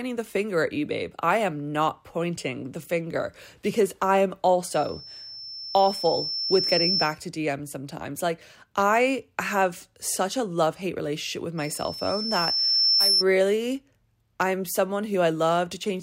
the finger at you, babe. I am not pointing the finger because I am also awful with getting back to DMs sometimes. Like, I have such a love hate relationship with my cell phone that I really. I'm someone who I love to change